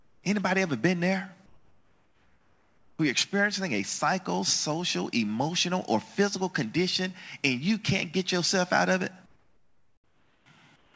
Anybody ever been there? Who you're experiencing a psychosocial, emotional, or physical condition and you can't get yourself out of it?